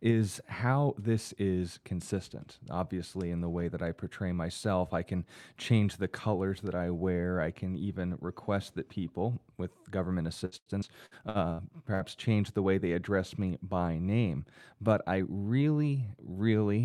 is how this is consistent. Obviously, in the way that I portray myself, I can change the colors that I wear. I can even request that people with government assistance uh, perhaps change the way they address me by name. But I really, really,